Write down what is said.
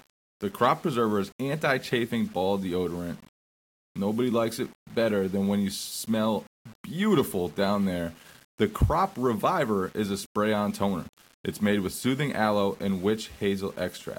The Crop Preserver is anti chafing ball deodorant. Nobody likes it better than when you smell beautiful down there. The Crop Reviver is a spray on toner. It's made with soothing aloe and witch hazel extracts.